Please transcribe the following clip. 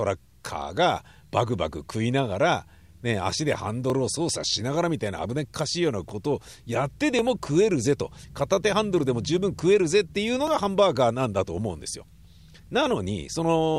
ラッカーがバクバク食いながらね、足でハンドルを操作しながらみたいな危なっかしいようなことをやってでも食えるぜと片手ハンドルでも十分食えるぜっていうのがハンバーガーなんだと思うんですよ。なのにそ